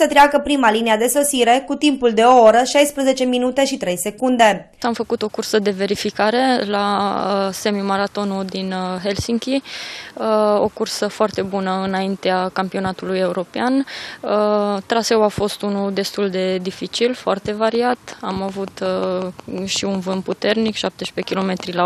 să treacă prima linia de sosire cu timpul de o oră, 16 minute și 3 secunde. Am făcut o cursă de verificare la uh, semi-maratonul din uh, Helsinki, uh, o cursă foarte bună înaintea campionatului european Traseul a fost unul destul de dificil, foarte variat. Am avut uh, și un vânt puternic, 17 km la